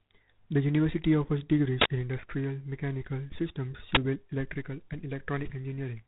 The university offers degrees in industrial, mechanical, systems, civil, electrical and electronic engineering.